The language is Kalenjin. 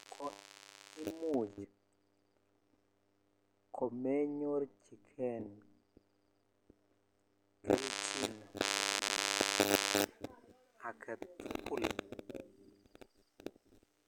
ko imuch komenyorchikei kelchin aketukul